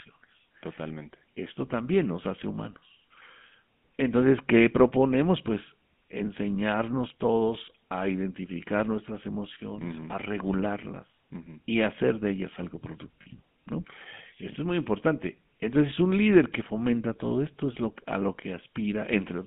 emociones. Totalmente. Esto también nos hace humanos. Entonces, ¿qué proponemos? Pues enseñarnos todos a identificar nuestras emociones, a regularlas y hacer de ellas algo productivo. ¿no? Esto es muy importante. Entonces, un líder que fomenta todo esto es lo, a lo que aspira, entre